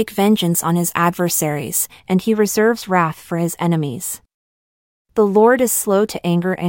vengeance on his adversaries, and he reserves wrath for his enemies. The Lord is slow to anger and